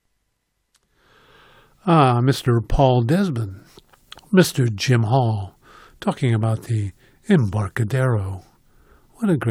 Mr. Paul Desmond, Mr. Jim Hall, talking about the Embarcadero. What a great